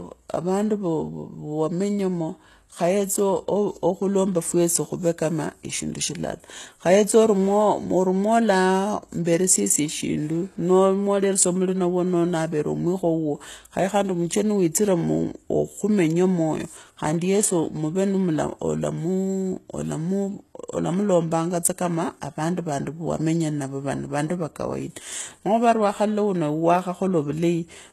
avandu va wamenya mo, khaetsa okhulombe fwesi khuvetsa kama eshindu shilala, khaetsa mwo mwolaamberesia isye shindu noo mwo leresia mulina wuwo noo navere omwikho wuwo, khae khandi mucheni wiitsire okhumenyamo ayo khaendi yesi mave ni mwa ola maa mulambanga tsa kama avandu vandi va wamenya nnavo varo vandu va kawaida noo wakhalola wunowakhala vuli